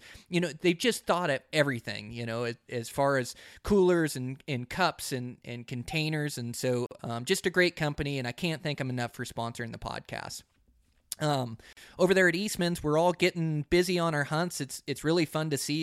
You know, they've just thought of everything. You know, as, as far as coolers and, and cups and and containers, and so um, just a great company. And I can't thank them enough for sponsoring the podcast. Um, over there at Eastman's, we're all getting busy on our hunts. It's it's really fun to see.